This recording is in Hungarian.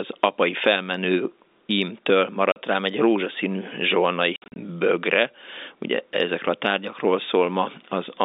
az apai felmenő imtől maradt rám egy rózsaszínű zsolnai bögre. Ugye ezekről a tárgyakról szól ma az